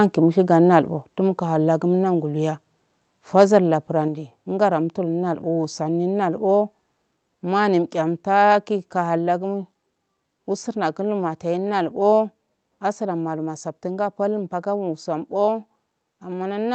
makin shigi gannaibo tuma hallagumo ummalgo ya fasal laprandi ngara umtoumnalbo wusa ni umnd bo mahani meha mtaki kahal laguma usar nakul matayil nalbo asaran malum masaftin gu apalu magalu musam bo amma nunna